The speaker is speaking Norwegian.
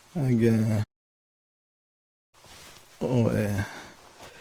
Jeg Og er